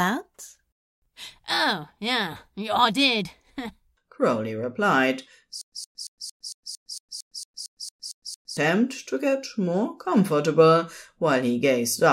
about? Oh, yeah, I did. Crowley replied, attempt to get more comfortable while he gazed